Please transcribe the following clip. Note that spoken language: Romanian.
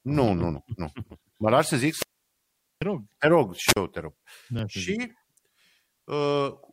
Nu, nu, nu. nu. Mă lași să zic rog. Te rog și eu, te rog. Da, și uh,